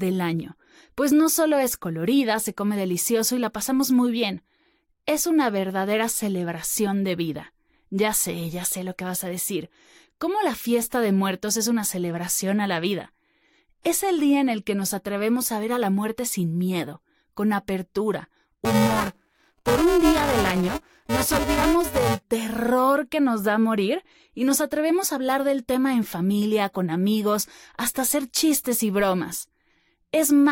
del año pues no solo es colorida, se come delicioso y la pasamos muy bien. Es una verdadera celebración de vida. Ya sé, ya sé lo que vas a decir. ¿Cómo la fiesta de muertos es una celebración a la vida? Es el día en el que nos atrevemos a ver a la muerte sin miedo, con apertura, humor. Por un día del año nos olvidamos del terror que nos da morir y nos atrevemos a hablar del tema en familia, con amigos, hasta hacer chistes y bromas. Es